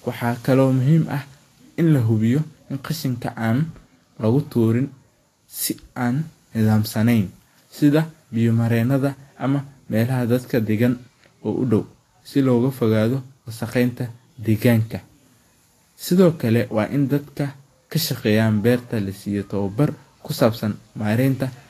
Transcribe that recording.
waxaa kalo muhiim ah in qashinkaa lo tura sitha biya maren ama melaha dadka dagan udow si loga fogado kashaqeya tawabar